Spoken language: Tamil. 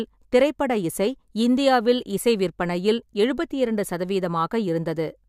திரைப்பட இசை, இந்தியாவில் இசை விற்பனையில் எழுபத்தி இரண்டு சதவீதமாக இருந்தது.